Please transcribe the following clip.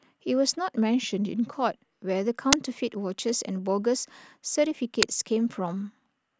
IT was not mentioned in court where the counterfeit watches and bogus certificates came from